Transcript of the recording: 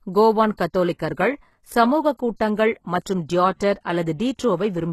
கோவான் கத்தோலிக்கர்கள் சமூகக் கூட்டங்கள் மற்றும் டியாட்டர் அல்லது டீட்ரோவை